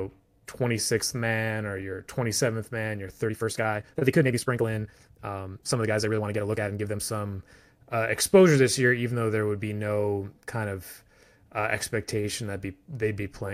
26th man or your 27th man, your 31st guy that they could maybe sprinkle in um, some of the guys they really want to get a look at and give them some uh, exposure this year, even though there would be no kind of uh, expectation that be they'd be playing